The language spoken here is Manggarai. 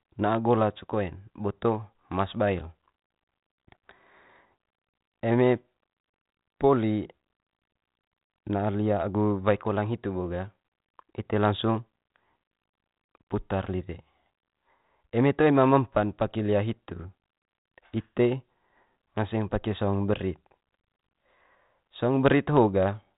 na'a gola cekoe'n boto mas bail. Eme poli na lia agu wae kolang hitu bo ga, ite langsung putar lite. Eme toe ma mempan pake lia hitu ite nganseng pake saung berit. Saung berit ho ga